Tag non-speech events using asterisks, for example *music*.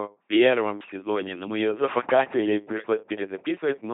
в первом сезоне, но мы ее *laughs* зафакапили и пришлось перезаписывать, но,